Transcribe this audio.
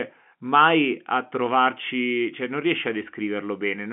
mai a trovarci, cioè non riesce a descriverlo bene, non,